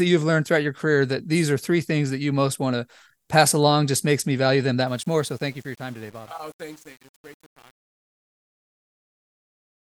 that you've learned throughout your career that these are three things that you most want to pass along just makes me value them that much more. So thank you for your time today, Bob. Oh, thanks, Nate. It's great to talk to you. And thanks for doing this. We all appreciate